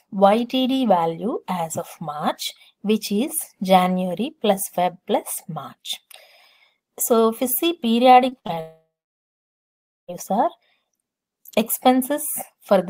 YTD value as of March, which is January plus Feb plus March. So if you see periodic trial values are expenses for